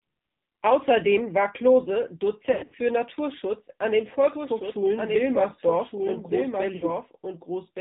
Außerdem war Klose Dozent für Naturschutz an den Volkshochschulen Wilmersdorf und Groß-Berlin.